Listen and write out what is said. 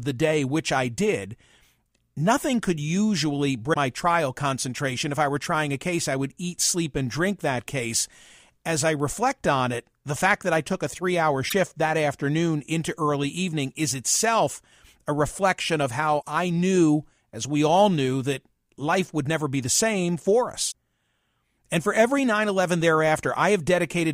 the day, which I did. Nothing could usually break my trial concentration. If I were trying a case, I would eat, sleep, and drink that case. As I reflect on it, the fact that I took a three hour shift that afternoon into early evening is itself a reflection of how I knew, as we all knew, that life would never be the same for us. And for every 9 11 thereafter, I have dedicated